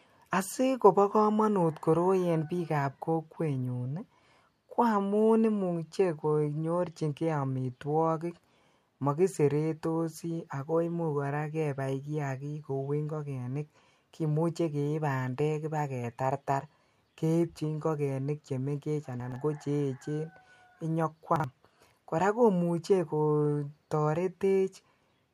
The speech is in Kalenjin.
Asikobokomonut koroi en biikab kokwenyun ko amun imuche konyorchike amitwokik, mokiseretosi ak ko imuch kora kebai kiakik kou ing'okenik, kimuche keib bandek ibaketartar, keibchi ing'okenik chemeng'ech anan ko cheechen inyokwam, kora komuche kotoretech